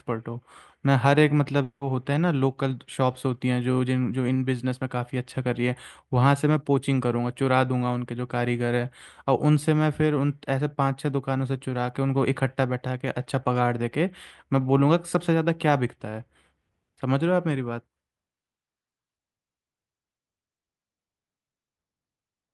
expert हो मैं हर एक मतलब होता है ना लोकल शॉप्स होती हैं जो जिन जो इन बिजनेस में काफ़ी अच्छा कर रही है वहाँ से मैं पोचिंग करूँगा चुरा दूंगा उनके जो कारीगर है और उनसे मैं फिर उन ऐसे पांच छह दुकानों से चुरा के उनको इकट्ठा बैठा के अच्छा पगार दे के मैं बोलूँगा कि सबसे ज़्यादा क्या बिकता है समझ रहे हो आप मेरी बात